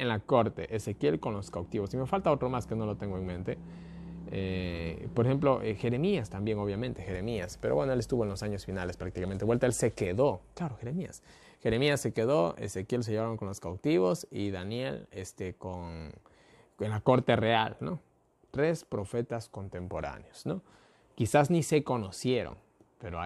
en la corte, Ezequiel con los cautivos. Y me falta otro más que no lo tengo en mente. por ejemplo, Jeremías también, obviamente, Jeremías. Pero bueno, él estuvo en los años finales prácticamente. Vuelta, él se quedó. Claro, Jeremías. Jeremías se quedó, Ezequiel se llevaron con los cautivos y Daniel este, con, con la corte real, ¿no? tres profetas contemporáneos, ¿no? Quizás ni se conocieron, pero